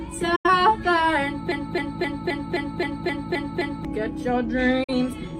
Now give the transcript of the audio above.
Southern get your dreams.